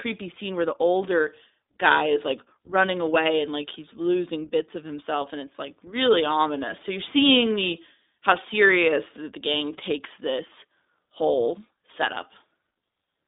creepy scene where the older guy is like running away and like he's losing bits of himself and it's like really ominous so you're seeing the how serious the, the gang takes this whole setup